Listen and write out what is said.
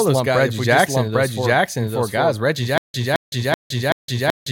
those guys, if we just lump Reggie Jackson and those four four guys, Reggie Jackson's